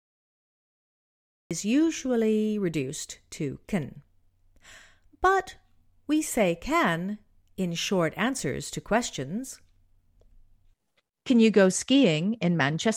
is usually reduced to can. But we say can in short answers to questions. Can you go skiing in Manchester?